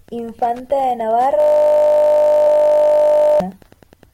Infante de Navarra, Narbona.